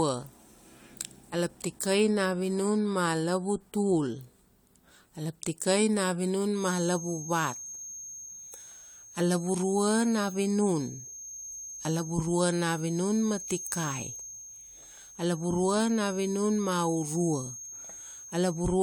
a laptikai na vinun ma lavutu, a laptikai na vinun ma lavuvat, a lavurua na vinun. A lavurua na vinun ma tikai, a lavurua na vinun ma uru, a lavurua